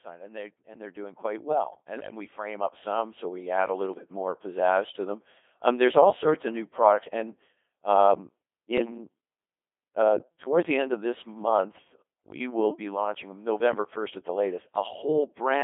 signed, and they and they're doing quite well. And then we frame up some, so we add a little bit more pizzazz to them. Um, there's all sorts of new products, and um, in uh, towards the end of this month, we will be launching November 1st at the latest a whole brand